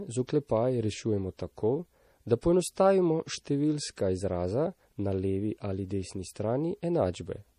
z oklepaji rešujemo tako, da poenostavimo številska izraza na levi ali desni strani enačbe.